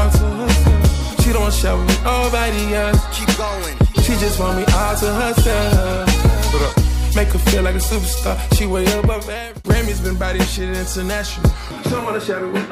She don't share with nobody else. Keep going. She just want me all to herself it up. Make her feel like a superstar. She way above average. Grammy's been by shit international. Don't wanna share it with